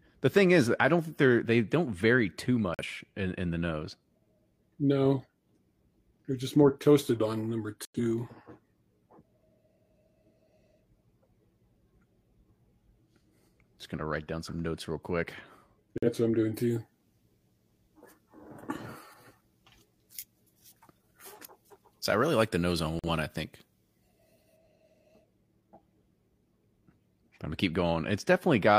the thing is, I don't think they're they don't vary too much in, in the nose. No, they're just more toasted on number two. Just gonna write down some notes real quick. Yeah, that's what I'm doing too. So I really like the nose on one, I think. But I'm gonna keep going. It's definitely got